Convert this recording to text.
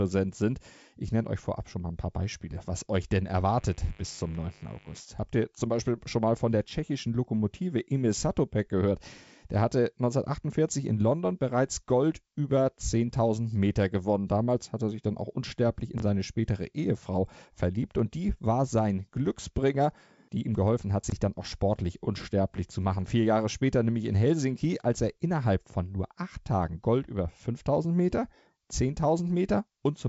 präsent sind. Ich nenne euch vorab schon mal ein paar Beispiele, was euch denn erwartet bis zum 9. August. Habt ihr zum Beispiel schon mal von der tschechischen Lokomotive Emil Satopek gehört? Der hatte 1948 in London bereits Gold über 10.000 Meter gewonnen. Damals hat er sich dann auch unsterblich in seine spätere Ehefrau verliebt und die war sein Glücksbringer die ihm geholfen hat, sich dann auch sportlich unsterblich zu machen. Vier Jahre später, nämlich in Helsinki, als er innerhalb von nur acht Tagen Gold über 5000 Meter, 10.000 Meter und zum